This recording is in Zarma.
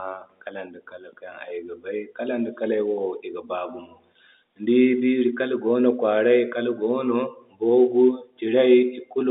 kalan ŋda kala kan ayga bay. Kalan ŋda kalay wo iga ba gumo, ni dii biiri kala gono kwaray kala gono boogu ciray ikulu